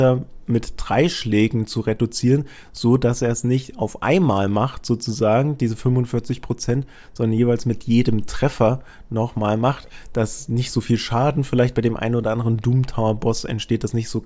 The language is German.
mit drei Schlägen zu reduzieren, so dass er es nicht auf einmal macht, sozusagen, diese 45 Prozent, sondern jeweils mit jedem Treffer nochmal macht, dass nicht so viel Schaden vielleicht bei dem einen oder anderen Doom Tower Boss entsteht, dass nicht so